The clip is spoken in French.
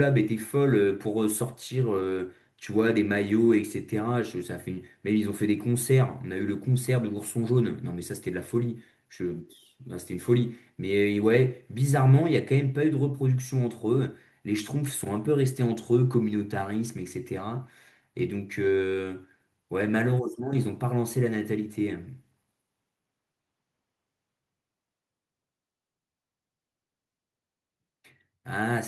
était folle euh, pour euh, sortir, euh, tu vois, des maillots, etc. Je- ça fait... une- Même ils ont fait des concerts. On a eu le concert de l'Ourson Jaune. Non, mais ça, c'était de la folie. Je... bah, c'était une folie. Mais euh, ouais, bizarrement, il n'y a quand même pas eu de reproduction entre eux. Les Schtroumpfs sont un peu restés entre eux, communautarisme, etc. Et donc, euh, ouais, malheureusement, ils n'ont pas relancé la natalité. Ah,